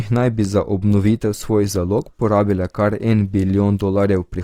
naj bi za obnovitev svojih zalog porabile kar en bilijon dolarjev v